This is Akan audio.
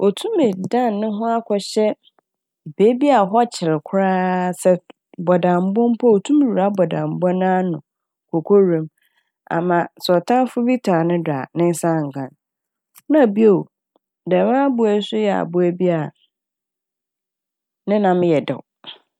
otum dan no ho akɔhyɛ beebi a hɔ kyeer koraa sɛ bɔdambɔ mpo a otum wura bɔdambɔ n'ano oko wura m' ama sɛ ɔtamfo bi taa ne do a nsa annka n'. Na boi dɛm abowa yi so yɛ abowa bi a ne nam yɛ dɛw